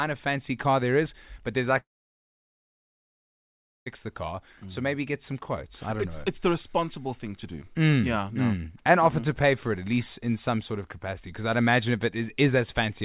of fancy car there is, but there's like fix the car. mm So maybe get some quotes. I don't it's, know. It's the responsible thing to do. Mm. Yeah. No. Mm. And offer mm-hmm. to pay for it at least in some sort of capacity, because I'd imagine if it is, is as fancy